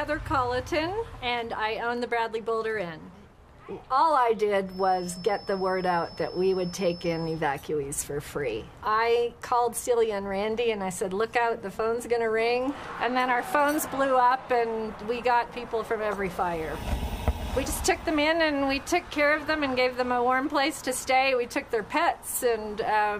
Heather Collaton, and I own the Bradley Boulder Inn all I did was get the word out that we would take in evacuees for free. I called Celia and Randy and I said, Look out, the phone's gonna ring. And then our phones blew up and we got people from every fire. We just took them in and we took care of them and gave them a warm place to stay. We took their pets and um,